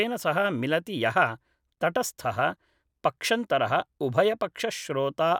सह मिलति यः तटस्थः पक्षन्तरः उभयपक्षश्रोता